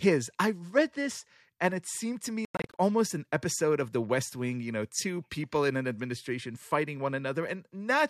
his. I read this and it seemed to me like almost an episode of the West Wing, you know, two people in an administration fighting one another. And naturally,